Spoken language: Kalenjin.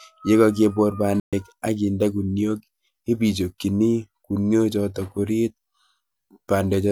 yekakepor bandek ak kinde kuniok ipichokchini kuniochoto orit, bandechoto